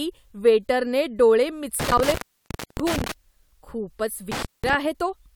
वेटरने डोळे मिचकावले खूपच आहे तो.